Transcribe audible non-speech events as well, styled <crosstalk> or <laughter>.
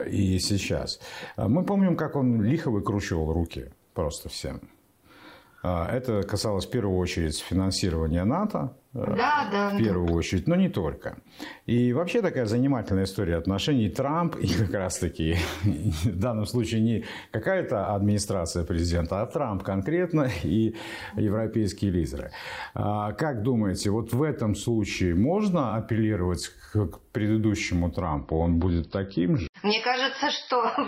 и сейчас. Мы помним, как он лихо выкручивал руки просто всем. А, это касалось в первую очередь финансирования НАТО, э, да, да, в первую да. очередь, но не только. И вообще такая занимательная история отношений Трамп и как раз-таки <laughs> в данном случае не какая-то администрация президента, а Трамп конкретно и европейские лидеры. А, как думаете, вот в этом случае можно апеллировать к предыдущему Трампу? Он будет таким же? Мне кажется, что <laughs> в